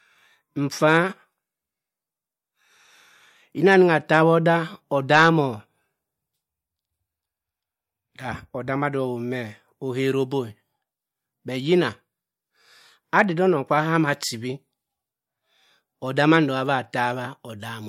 Nfafa. yina anong atabho dah odamoh. Da odah madi oning meh weh ohero obo e. Bet adeh onong kwooham achi bhi, odah manda manda araa tabha adamo